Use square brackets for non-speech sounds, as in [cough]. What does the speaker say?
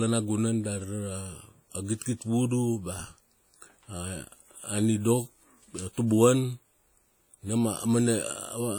balanagunandari dari ra, a git git vudu bea [hesitation] a nidok, bea tubuan. Nam a mana